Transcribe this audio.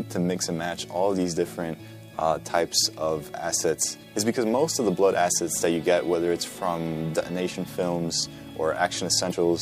to mix and match all these different uh, types of assets is because most of the blood assets that you get, whether it's from detonation films or action essentials,